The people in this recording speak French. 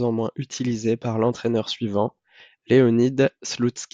en moins utilisé par l'entraîneur suivant, Leonid Sloutski.